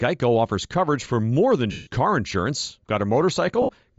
Geico offers coverage for more than just car insurance. Got a motorcycle?